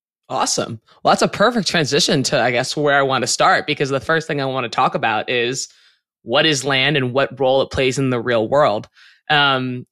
Awesome. Well, that's a perfect transition to, I guess, where I want to start because the first thing I want to talk about is what is land and what role it plays in the real world. Um,